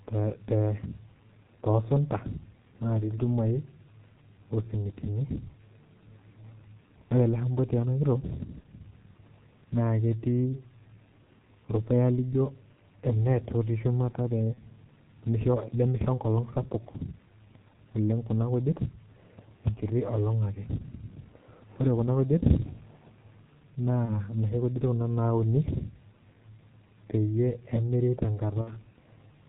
te tosunta natii ilchumai osimitini, ore ele shamba otii enakitok, na ketii orpuya lijo e net otii shumata pemisho lemisho enkolong sapuk oleng kuna kujit, enkiti olong' ake. Ore kuna kujit, naa noshi kujit kuna nauni, peyie emiri tenkata